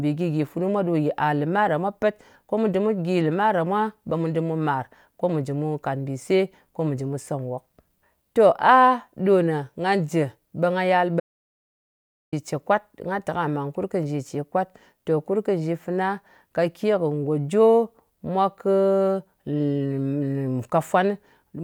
mbì gyì-gyi funu mwa ɗo yɨar lɨmar ɗa mwa pet. Ko mu dɨm mu gyi lɨmar ɗa mwa, ɓe mù dɨm mu màr, ko mu jɨ mu kàt mbise ko mù jɨ mu sè nwok. To a ɗò nè nga jɨ jɨ ɓe nga yal ɓe nga ce kwat. Nga tè kwà màng kurkunzghi ce kwat. To kurkunzghi fana nyɨ kake kɨ ngojo mwa kɨ kafwanɨ.